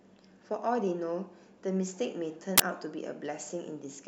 for all they know the mistake may turn out to be a blessing in